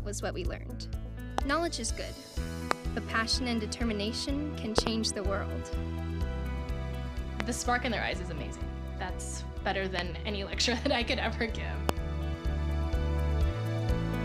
was what we learned. Knowledge is good, but passion and determination can change the world. The spark in their eyes is amazing that's better than any lecture that I could ever give.